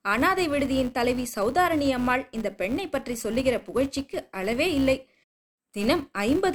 அனாதை விடுதியின் தலைவி சௌதாரணி அம்மாள் இந்த பெண்ணை பற்றி சொல்லுகிற புகழ்ச்சிக்கு அளவே இல்லை தினம் ஐம்பது